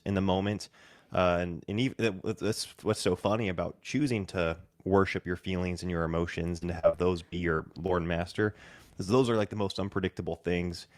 in the moment? Uh, and and even, that's what's so funny about choosing to worship your feelings and your emotions and to have those be your lord and master because those are like the most unpredictable things